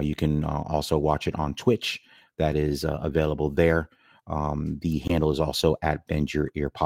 you can uh, also watch it on Twitch. That is uh, available there. Um, the handle is also at Bend Your Ear